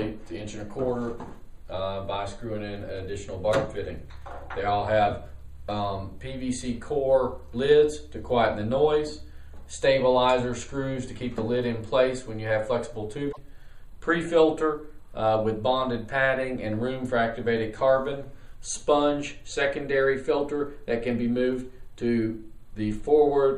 to inch and a quarter uh, by screwing in an additional barb fitting. They all have um, PVC core lids to quieten the noise, stabilizer screws to keep the lid in place when you have flexible tubing, pre-filter uh, with bonded padding and room for activated carbon, sponge secondary filter that can be moved to the forward